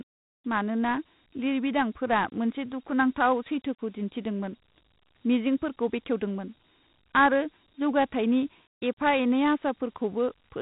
मानोना लिरबिदांफोरा मोनसे दुखुनांथाव सैथोखौ दिन्थिदोंमोन, मिजिंफोरखौ बेखेवदोंमोन आरो जौगाथायनि एफा एनै आसाफोरखौबो